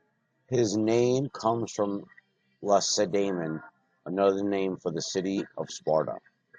His name comes from Lacedaemon, another name for the city of Sparta.